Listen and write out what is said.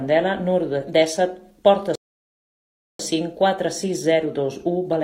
Candela, número dèsset, porta cinc, quatre sis zero dos u,